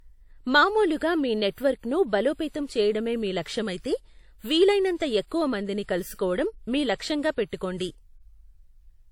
మామూలుగా మీ నెట్వర్క్ను బలోపేతం చేయడమే మీ లక్ష్యమైతే, వీలైనంత ఎక్కువ మందిని కలుసుకోవడం మీ లక్ష్యంగా పెట్టుకోండి.